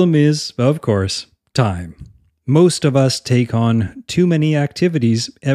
is, of course, time. Most of us take on too many activities